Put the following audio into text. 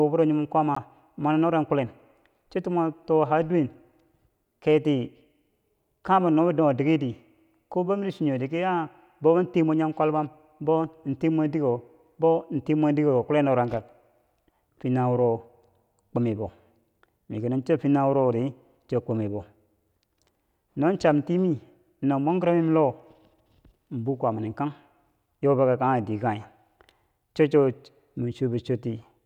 chwatai kwaama mani norang kulle cho- cho mo too har duweni keti kanghembo no ki no ko maki chutire ki o- ohg bau tiyen mwen nyom kwalbam bou in ten mwen dikewo bou tiyen mwen dikerwo kulen noran kar fyentanghe woro kwonyebo no chan tii mi nnom mwengerom mim Loh man bukwaama ni kanghe yoyebo kanghe dike kanghe chocho micho bichoti.